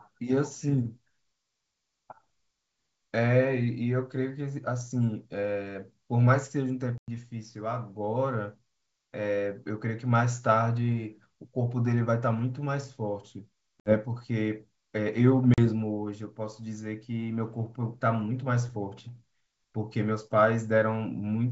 e assim, é, e e eu creio que, assim, é, por mais que seja um tempo difícil agora, é, eu creio que mais tarde o corpo dele vai estar muito mais forte, Porque é, eu mesmo hoje, eu posso dizer que meu corpo está muito mais forte, porque meus pais deram muito,